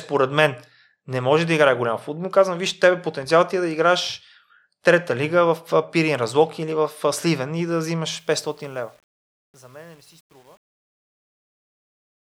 според мен не може да играе голям футбол, казвам, виж, тебе потенциал ти е да играш трета лига в Пирин Разлог или в Сливен и да взимаш 500 лева. За мен не си струва, насочи